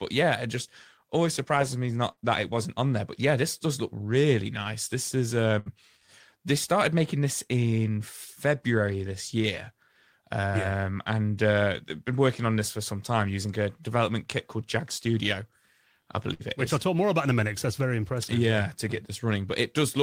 But yeah, it just always surprises me not that it wasn't on there. But yeah, this does look really nice. This is. um they started making this in February this year. Um, yeah. And uh, they've been working on this for some time using a development kit called Jag Studio, I believe it Which is. I'll talk more about in a minute because that's very impressive. Yeah, to get this running. But it does